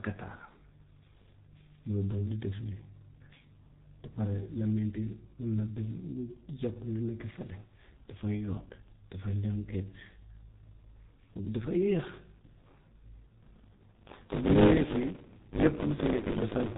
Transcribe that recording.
kakataar mooy dox di def nii waaye làmmeñ bi mun na tegu mu jàpp lu nekk fële dafay yoot, dafay lem geen, kooku dafa yéex te bu ñëwee fii lépp lu fi nekk dafay